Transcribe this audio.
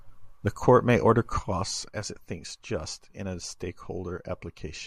The court may order costs as it thinks just in a stakeholder application.